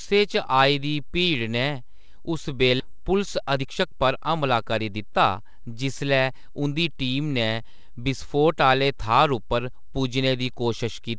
गुस्से च आई दी भीड़ नै उस बेल्लै पुलस अधीक्षक पर हमला करी दित्ता जिसलै उं’दी टीम नै बिसफोट आह्‌ले थाह्‌र उप्पर पुज्जने दी कोशश